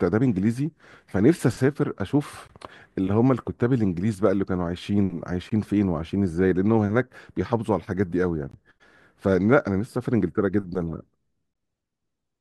اداب انجليزي فنفسي اسافر اشوف اللي هم الكتاب الانجليز بقى اللي كانوا عايشين عايشين فين وعايشين ازاي لانه هناك بيحافظوا على الحاجات دي قوي يعني فلا انا نفسي اسافر انجلترا جدا